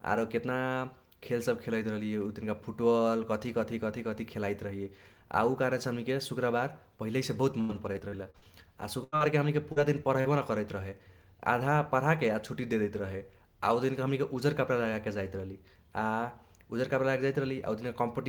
आरो केतना खेल सब खेलैत रहली। उ दिनका फूटबल कथी कथी कथी कथी खेलाइत रहैये। आ उ कारणसे हमनीके सुक्रबार पहिलहीसे बहुत मन परैत रह ल । आ सुक्रबारके हमनीके पूरा दिन पाढैबो न करैत रहे आधा पढाके आ छूटी देदेइत रहे। आ उ दिनका हमनीके उजर कप्रा लगाके जाइत रहली। आ उजर कप्रा लगाके जाइत रहली उजना काम्पिटिशन